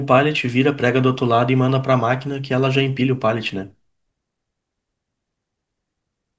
o pallet, vira, prega do outro lado e manda pra máquina que ela já empilha o pallet, né?